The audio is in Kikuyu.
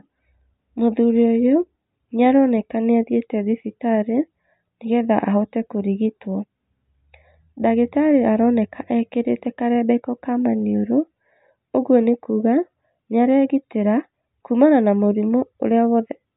Mũthuri ũyũ nĩ aroneka nĩ athiĩte thibitari nĩ getha ahote kũrigitwo. Ndagĩtarĩ aroneka ekĩrĩte karembeko ka maniũrũ ũguo nĩ kuonania nĩ aregitĩra kumana na mũrimũ ũrĩa wothe